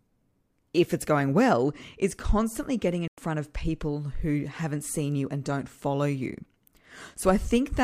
if it's going well, is constantly getting in front of people who haven't seen you and don't follow you. So I think